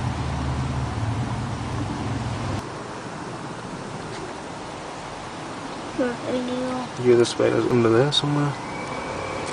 Yeah, the spider's under there somewhere.